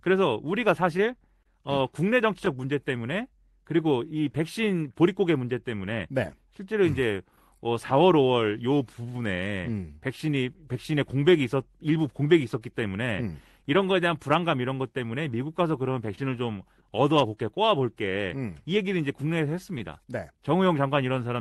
그래서 우리가 사실 어, 국내 정치적 문제 때문에 그리고 이 백신 보릿고개 문제 때문에 네. 실제로 음. 이제 어, 4월, 5월 요 부분에 음. 백신이 백신의 공백이 있었 일부 공백이 있었기 때문에 음. 이런 거에 대한 불안감 이런 것 때문에 미국 가서 그러면 백신을 좀 얻어와 볼게, 꼬아 볼게 음. 이 얘기를 이제 국내에서 했습니다. 네. 정우영 장관 이런